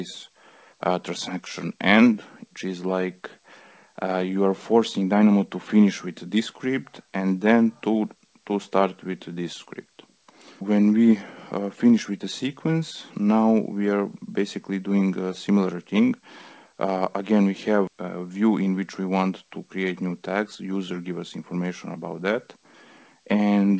place uh, transaction end which is like uh, you are forcing Dynamo to finish with this script and then to to start with this script. When we uh, finish with the sequence, now we are basically doing a similar thing. Uh, again, we have a view in which we want to create new tags. User give us information about that. And